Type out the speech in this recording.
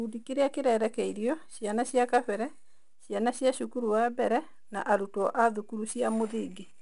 Gĩkundi kĩrĩa kĩrerekeirio: Ciana cia kabere, ciana cia cukuru wa mbere, na arutwo a thukuru cia mũthingi.